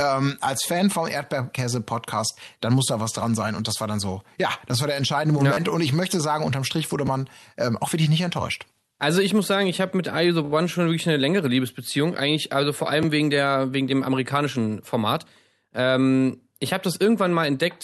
ähm, als Fan vom Erdbeerkäse-Podcast, dann muss da was dran sein. Und das war dann so, ja, das war der entscheidende Moment. Ja. Und ich möchte sagen, unterm Strich wurde man ähm, auch wirklich nicht enttäuscht. Also ich muss sagen, ich habe mit Are You the One schon wirklich eine längere Liebesbeziehung. Eigentlich, also vor allem wegen, der, wegen dem amerikanischen Format. Ähm, ich habe das irgendwann mal entdeckt